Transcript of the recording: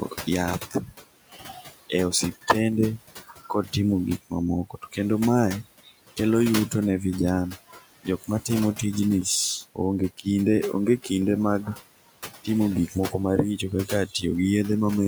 yath e osiptende kod timo gik mamoko. To kendo mae kelo yuto ne vijana. Jok matimo tijni onge kinde mag timo gikmoko maricho kaka tiyo gi yedhe mamero